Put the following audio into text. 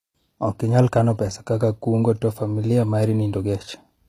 Ok inyal kano pesa kaka kungo to familia mari nindo kech